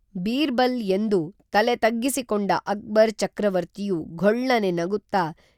ಬೀರ್ಬಲ್‌ ಎಂದು, ತಲೆ ತಗ್ಗಿಸಿಕೊಂಡ ಅಕ್ಬರ್ ಚಕ್ರವರ್ತಿಯು ಘೋಳ್ಳನೆ ನಗುತ್ತಾ